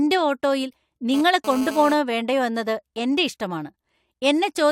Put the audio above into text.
എന്‍റെ ഓട്ടോയിൽ നിങ്ങളെ കൊണ്ടുപോണോ വേണ്ടയോ എന്നത് എന്‍റെ ഇഷ്ടമാണ് . എന്നെ